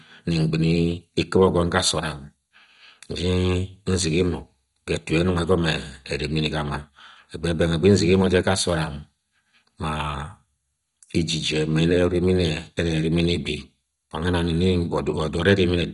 ni-ngbɨ̃ni ekɨ̃b ogon ja aso̱ọd-ram nji nzigi mọ ge̱ etu ye e̱nung egọm erimini ga ma egbe beng egbe inzigi mo̱ ga sood-ram ma ejije ma orimini ye ere erimi ni bi wang nwe ena ni gwo adọd ye erimi ni